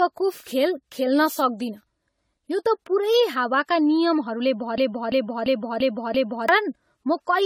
बेवकुफ खेल खेल्न सक्दिनँ। यो त पुरैै हावाका नियमहरूले भरिएको कारण म